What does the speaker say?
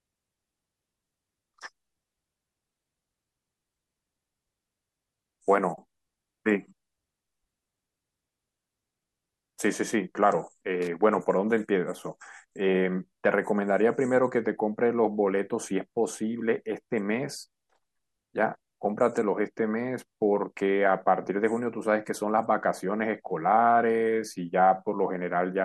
Bueno, sí, sí, sí, sí, claro. Eh, bueno, ¿por dónde empiezo? Eh, te recomendaría primero que te compres los boletos, si es posible, este mes Ya, cómpratelos este mes porque a partir de junio tú sabes que son las vacaciones escolares y ya por lo general